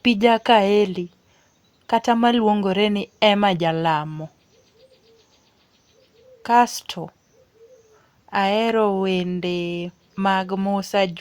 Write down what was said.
Opija Kaeli kata maluongore ni Emma Jalamo. Kasto ahero wende mag Mussa